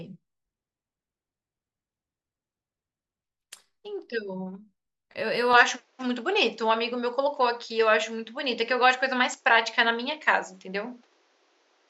Então, eu, eu acho muito bonito. Um amigo meu colocou aqui, eu acho muito bonito. É que eu gosto de coisa mais prática na minha casa, entendeu?